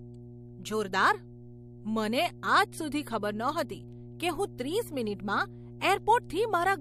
જોરદાર! મને આજ સુધી ખબર નહોતી કે હું ત્રીસ મિનિટમાં એરપોર્ટથી મારા